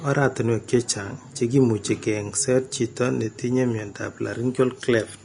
oratinwek chechang che kimuche keyengset chito netinye miondap laryngeal cleft.